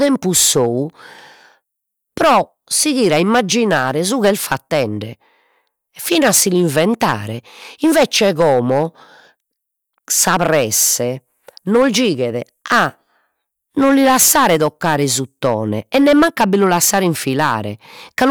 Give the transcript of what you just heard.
tempus sou pro sighire a immagginare su ch'est fattende, fina a si l'inventare, invece como sa presse nos giughet a non li lassare toccare s''uttone e nemmancu a bi lu lassare infilare, ca lu